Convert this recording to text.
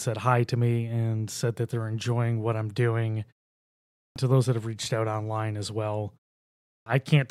said hi to me and said that they're enjoying what I'm doing, to those that have reached out online as well. I can't